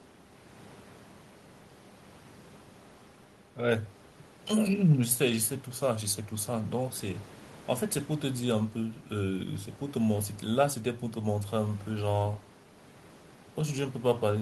Ouais, Je sais, je sais tout ça, je sais tout ça. Donc, c'est, en fait, c'est pour te dire un peu, euh, c'est pour te montrer, là, c'était pour te montrer un peu, genre, aujourd'hui, on peut pas parler